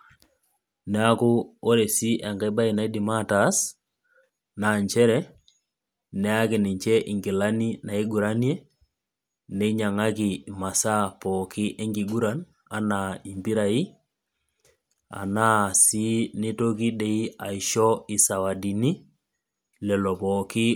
Neaku ore sii enai baye naidim ataas, naa nchere, neaki ninche inkilani naiguranie, neinyang'aki imaaa pookin enkiguran, anaa impirai, anaa sii dei neitoki aisho, isawadini, lelo pookin